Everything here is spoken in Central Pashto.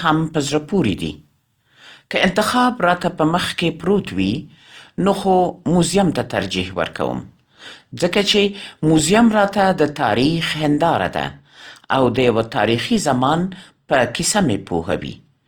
هم په زړه پورې دی. که انتخاب راته په مخ کې پروت وي نو خو موزیم ته ترجیح ورکوم. ځکه چې موزیم راته د تاریخ هنداره ده او د یوه تاریخي زمان په کیسه مې پوهوي.